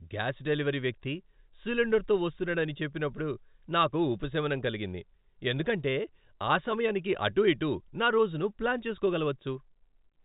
Gas delivery వ్యక్తి సిలిండర్తో వస్తున్నాడని చెప్పినప్పుడు నాకు ఉపశమనం కలిగింది, ఎందుకంటే ఆ సమయానికి అటు ఇటు నా రోజును ప్లాన్ చేసుకోగలవచ్చు.